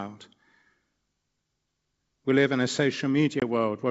We live in a social media world where